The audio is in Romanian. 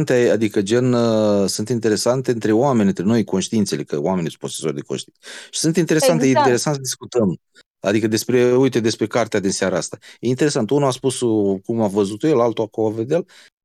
adică gen, uh, sunt interesante între oameni, între noi, conștiințele, că oamenii sunt posesori de conștiință. Și sunt interesante, exact. e interesant să discutăm. Adică despre, uite, despre cartea din seara asta. E interesant. Unul a spus cum a văzut el, altul cum a vedea el.